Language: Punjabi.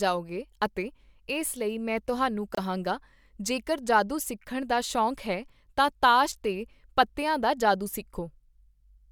ਜਾਓਗੇ ਅਤੇ ਇਸ ਲਈ ਮੈਂ ਤੁਹਾਨੂੰ ਕਹਾਂਗਾ, ਜੇਕਰ ਜਾਦੂ ਸਿੱਖਣ ਦਾ ਸ਼ੋਕ ਹੈ ਤਾਂ ਤਾਸ਼ ਦੇ ਪੱਤਿਆਂ ਦਾ ਜਾਦੂ ਸਿੱਖੋ।